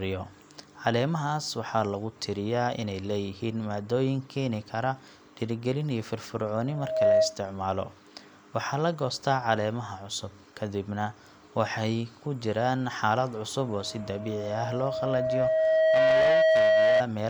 Caleemahaas waxaa lagu tiriyaa inay leeyihiin maadooyin keeni kara dhiirigelin iyo firfircooni marka la isticmaalo. Waxaa la goostaa caleemaha cusub, ka dibna waxay ku jiraan xaalad cusub oo si dabiici ah loo qalajiyo ama loogu kaydiyaa